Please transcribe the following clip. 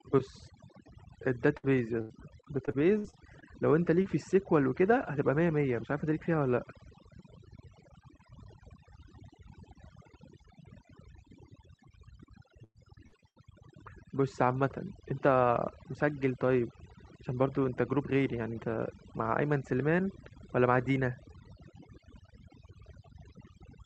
بص الداتابيز يا اسطى الداتابيز لو انت ليك في السيكوال وكده هتبقى مية مية مش عارف انت ليك فيها ولا لا بص عامه انت مسجل طيب عشان برضو انت جروب غيري يعني انت مع ايمن سليمان ولا مع دينا